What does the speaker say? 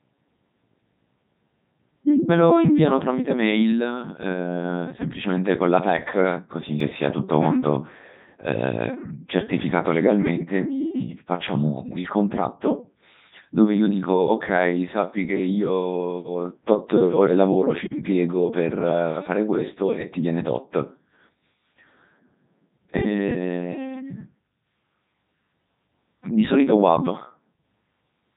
Me lo inviano tramite mail, eh, semplicemente con la PEC, così che sia tutto quanto eh, certificato legalmente, mi facciamo il contratto dove io dico, ok, sappi che io tot ore lavoro ci impiego per eh, fare questo e ti viene tot. E... Di solito WAV,